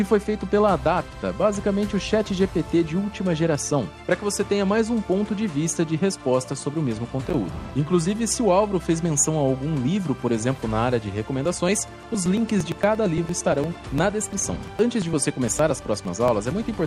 foi feito pela Adapta, basicamente o chat GPT de última geração, para que você tenha mais um ponto de vista de resposta sobre o mesmo conteúdo. Inclusive, se o Álvaro fez menção a algum livro, por exemplo, na área de recomendações, os links de cada livro estarão na descrição. Antes de você começar as próximas aulas, é muito